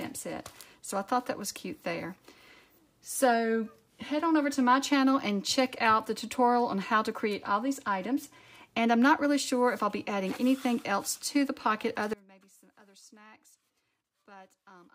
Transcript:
stamp set. So I thought that was cute there. So head on over to my channel and check out the tutorial on how to create all these items. And I'm not really sure if I'll be adding anything else to the pocket other